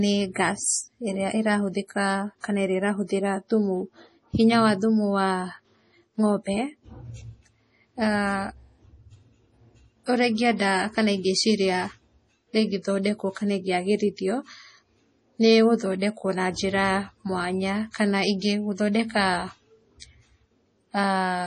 nĩ gas ĩrĩa ĩrahũthĩka kana ĩrĩa ĩrahũthĩra thumu, hinya wa thumu wa, ng'ombe[aah] ũrĩa ũngĩenda kana ingĩciria, ĩgĩthondekwo kana ĩgĩagĩrithio, nĩ gũthondekwo na njĩra mwanya, kana ĩngĩ gũthondeka, aah